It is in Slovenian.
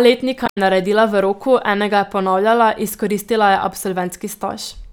letnika naredila v roku, enega je ponavljala, izkoristila je absolventski staž.